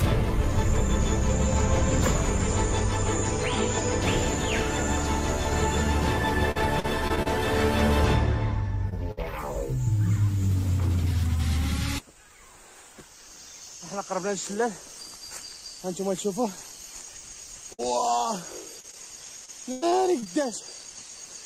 قربنا للشلال هانتوما تشوفوه واه ناري قداش